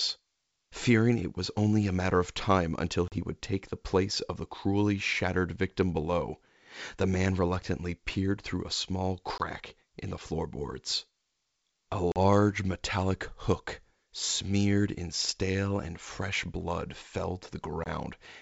Fearing it was only a matter of time until he would take the place of the cruelly shattered victim below, the man reluctantly peered through a small crack in the floorboards. A large metallic hook, smeared in stale and fresh blood, fell to the ground